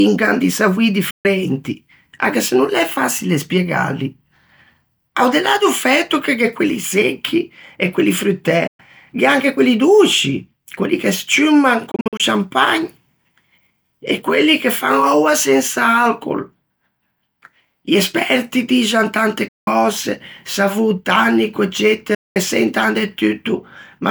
vin gh'an di savoî differenti, anche se no l'é façile spiegâli. A-o de là do fæto che gh'é quelli secchi e quelli fruttæ, gh'é anche quelli dôsci, quelli che scciumman comme o champagne, e quelli che fan oua sensa alcol. I esperti dixan tante cöse, savô tannico, eccetera, ghe sentan de tutto, ma